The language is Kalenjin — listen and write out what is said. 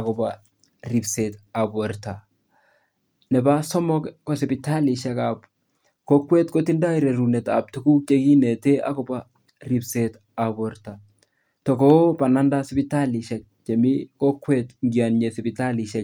akobo ribset ab borta Nebo somok ko sibitalishek ab kokwet kotindo rounet ab tuguk chekinete akobo ribset ab borta Nebo bananda ab sibitalishek ab kokwet en sibitalishek